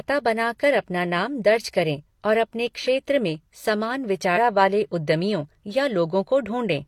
बनाकर अपना नाम दर्ज करें और अपने क्षेत्र में समान विचारधारा वाले उद्यमियों या लोगों को ढूंढें।